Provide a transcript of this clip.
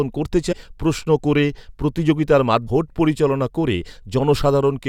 করতে প্রশ্ন ক’রে, প্রতিযোগিতার মাধ্যমে ভোট পরিচালনা ক’রে জনসাধারণকে